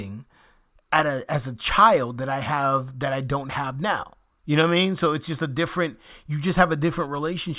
at a as a child that I have that I don't have now. You know what I mean? So it's just a different. You just have a different relationship